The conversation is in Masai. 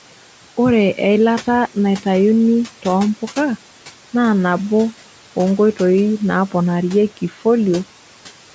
Ore eilata naitayuni too mpuka na nabo oo nkoito naaponarieki falio